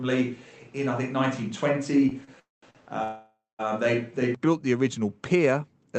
family in, I think, 1920. Um, they they built the original pier at